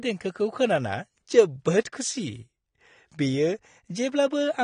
देंखोखौ खोनाना जोबोद खुसि। बेयो जेब्लाबो